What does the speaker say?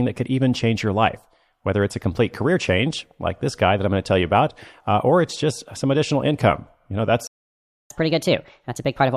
that could even change your life whether it's a complete career change, like this guy that I'm going to tell you about, uh, or it's just some additional income. You know, that's pretty good too. That's a big part of what